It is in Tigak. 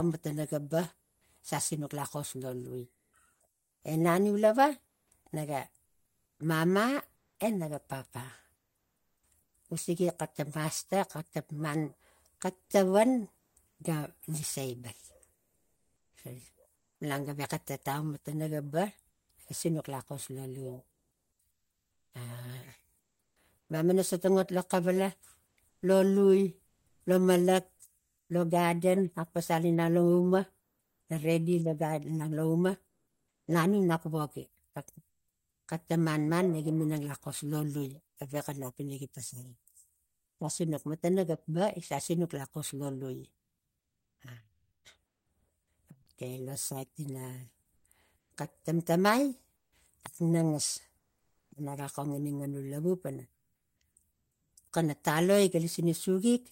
matana ga ba sa sinuk laxos lo lui e naniu lava naga mamae naga papa usigi xax ta masta xax ta man xaxtavan ga diseibal malan ga vexa tatau matana ga ba ga sinuk laxos lo luia mamana sota ot lo xavala lo lui lo malak lo gaden nak pasal inang lo umanak redi ta gaden nang lo uma naniu nak voki xak- xak ta manman negi minang laxos lo lui ga vexa nap ina gi pasal gi sa sinuk matana ga ba gisa sinuk laxos lo lui a- a okei lo sait ina xak tamtamai nak nangas e naga axaungani nganu lavu pana xana taloi ga lisini suguk